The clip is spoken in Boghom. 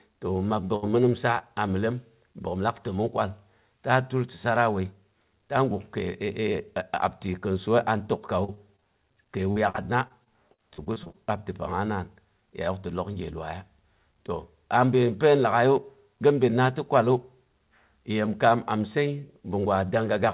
To mi mab bogghom mi nimga a mdom, bogghom lak təmong kwal. Ta tal ti sarawai, ta guk kəi abti kin sii an tək'kawu kəi wuyak'atna, ti gusuk abti pangnga naan. yati lok gye luaiya. To abin pain lag'aiya, gibinna ti kwalu, yemkaam amsai, bung gwa danga- giak